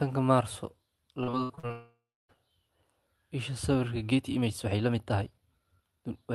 Maarso 2020 Isha sawirka, Getty Images